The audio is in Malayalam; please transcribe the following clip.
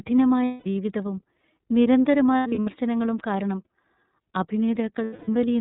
കഠിനമായ ജീവിതവും നിരന്തരമായ വിമർശനങ്ങളും കാരണം അഭിനേതാക്കൾ പിൻവലിയുന്നത്